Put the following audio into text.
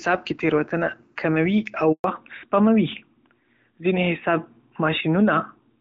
حساب کې تېروتنه کموي او وخت سپموي. ځینې حساب ماشینونه